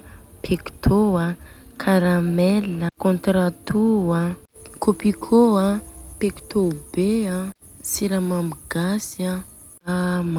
pectô an, karamel, kôntrato, kopikô an, pectô be an, siramamy gasy an, a